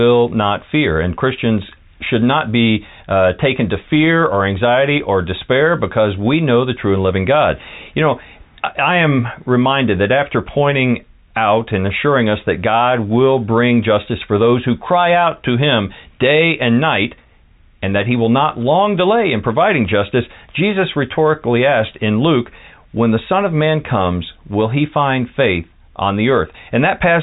will not fear. And Christians should not be uh, taken to fear or anxiety or despair because we know the true and living God. You know, I am reminded that after pointing out and assuring us that God will bring justice for those who cry out to Him day and night, and that He will not long delay in providing justice, Jesus rhetorically asked in Luke, When the Son of Man comes, will He find faith on the earth? And that passage